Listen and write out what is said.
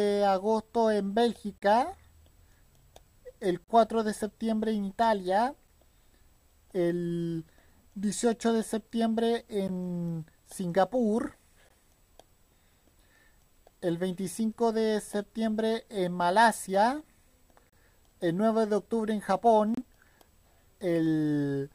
de agosto en Bélgica, el 4 de septiembre en Italia, el 18 de septiembre en Singapur, el 25 de septiembre en Malasia, el 9 de octubre en Japón, el